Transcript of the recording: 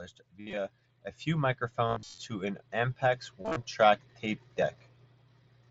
via a few microphones to an Ampex one-track tape deck.